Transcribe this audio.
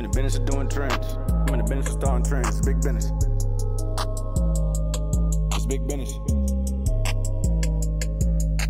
in the business of doing trends. I'm in the business of starting trends. It's big business big business.